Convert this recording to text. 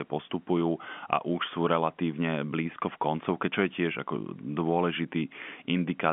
postupujú a už sú relatívne blízko v koncovke, čo je tiež ako dôležitý indikátor